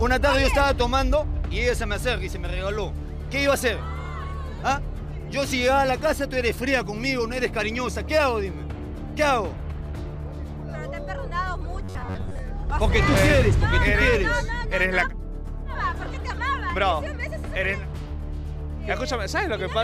Una tarde yo estaba tomando y ella se me acerca y se me regaló. ¿Qué iba a hacer? ¿Ah? Yo si llegaba a la casa tú eres fría conmigo, no eres cariñosa. ¿Qué hago, dime? ¿Qué hago? Pero te he perdonado muchas. Porque tú eh, quieres, porque tú quieres. Eres la... qué te amaba. Bro, eres... ¿sabes lo que pasa?